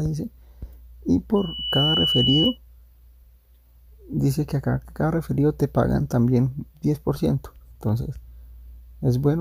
dice. Y por cada referido, dice que acá cada referido te pagan también 10%. Entonces, es bueno,